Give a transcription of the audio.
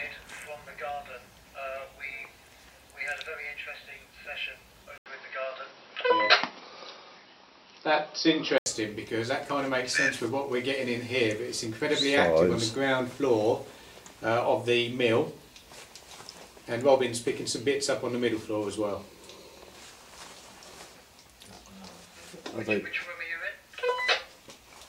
That's interesting because that kind of makes sense with what we're getting in here, but it's incredibly Size. active on the ground floor uh, of the mill. And Robin's picking some bits up on the middle floor as well. Which, which room are you in?